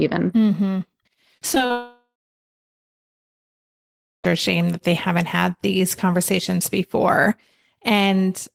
even. Mm-hmm. So, ashamed that they haven't had these conversations before. And